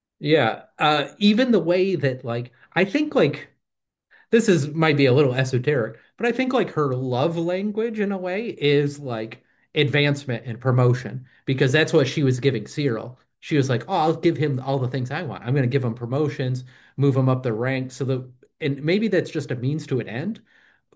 Yeah. Uh even the way that like I think like this is might be a little esoteric, but I think like her love language in a way is like advancement and promotion because that's what she was giving Cyril. She was like, "Oh, I'll give him all the things I want. I'm going to give him promotions, move him up the ranks." So the and maybe that's just a means to an end,